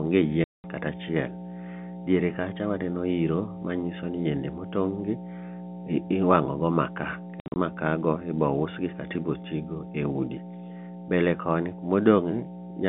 onge yien katachiel, diere kacha waneno iro, ma nyiso ni yiende motong' gi iwang'o go maka. Kendo maka gi ibo usgi katibo tigo e udi. Mbele koni kumodong' ni,